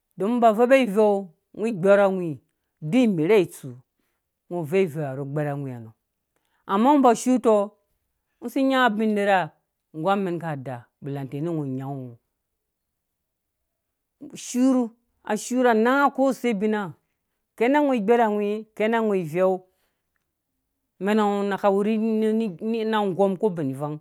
don ba vɛubɔ ivɛu ngo gbere awii duk imerha itsu ngɔ vɛu ivɛuha rɔ nu gbɛrh awii ha nɔ amma ngɔ ba so shutɔ ngɔ sinyaɔ ubin nerha nggu amea ka daa bele tana ngɔ nyangaɔ shurh a shurh a nanga koseb bina kena ngɔ igbɛr awii kena ngo ivɛu mɛna ngɔ na ka wu na gɔm ko bɛn ivang.